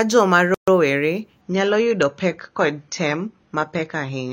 joma rowere nyalo yudo pek kod tem mapek ahinya,